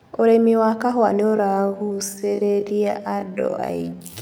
ũrĩmi wa kahũa nĩũragucĩriria andũ aingĩ.